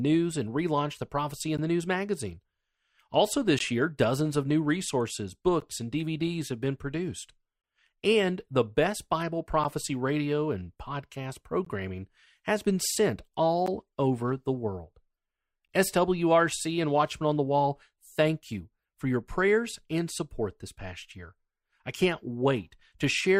News and relaunched the Prophecy in the News magazine. Also, this year, dozens of new resources, books, and DVDs have been produced. And the best Bible prophecy radio and podcast programming has been sent all over the world. SWRC and Watchmen on the Wall, thank you for your prayers and support this past year. I can't wait to share